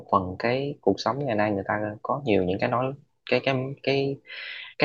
phần cái cuộc sống ngày nay người ta có nhiều những cái nói cái cái cái cái